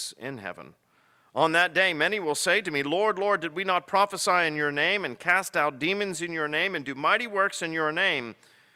in heaven." On that day, many will say to me, Lord, Lord, did we not prophesy in your name and cast out demons in your name and do mighty works in your name?